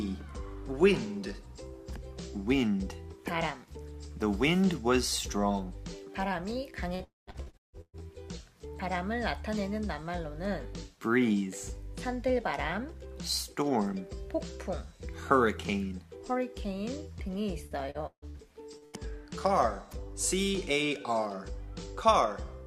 Wind. Wind. 바람. The wind was strong. 바람이 강했다. 바람을 나타내는 낱말로는 breeze, 산들바람, storm, 폭풍, hurricane, 허리케인 등이 있어요. car, C A R, car,